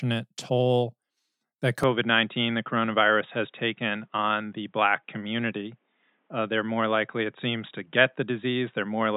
toll that COVID 19, the coronavirus, has taken on the Black community. Uh, they're more likely, it seems, to get the disease. They're more